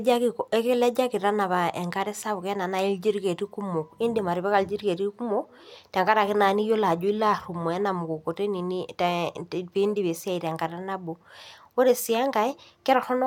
ekilejaki tanapa enkare sapuk enaa naii ilejerikai kumok idim atipika iljerikai kumok tengaraki naa niyiolo ajoo iloo arumooo ina mukokoteni pidip esiai tenkata naboo koreee sii enkae ketoronok